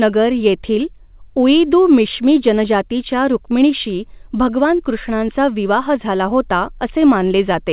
नगर येथील उइदू मिश्मी जनजातीच्या रुक्मिणीशी भगवान कृष्णांचा विवाह झाला होता असे मानले जाते.